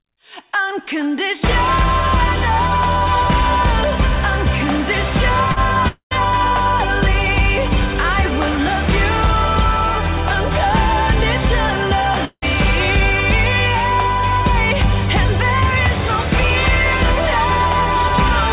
Unconditional.